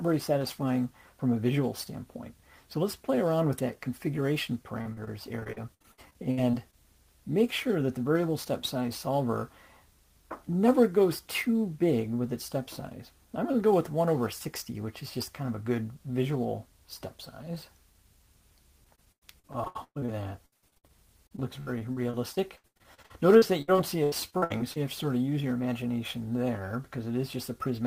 very satisfying from a visual standpoint. So let's play around with that configuration parameters area and make sure that the variable step size solver never goes too big with its step size. I'm going to go with 1 over 60, which is just kind of a good visual step size. Oh, look at that looks very realistic. Notice that you don't see a spring, so you have to sort of use your imagination there because it is just a prismatic